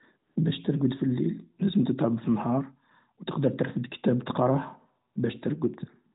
باش ترقد في الليل لازم تتعب في النهار: تقدر ترفد كتاب تقراه باش ترقد.